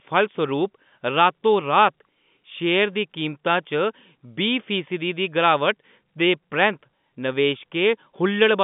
फलसरूप रातो-रात शेयर दी कीमता च बीह् फीसदी दी गिरावट दे परैंत्त नवेशकें हुल्लड़बाजी